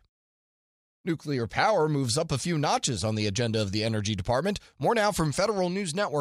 Nuclear power moves up a few notches on the agenda of the Energy Department. More now from Federal News Network's